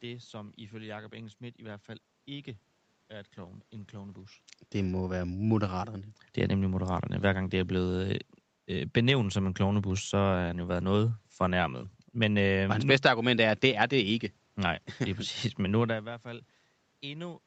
det, som ifølge Jakob Engelsmidt i hvert fald ikke er et klovne, en klovnebus. Det må være moderaterne. Det er nemlig moderaterne. Hver gang det er blevet øh, øh benævnt som en klovnebus, så er han jo været noget fornærmet. Men, øh, Og hans bedste argument er, at det er det ikke. Nej, det er præcis. Men nu er der i hvert fald endnu